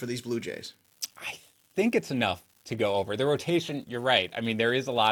for these Blue Jays? think it's enough to go over. The rotation, you're right. I mean, there is a lot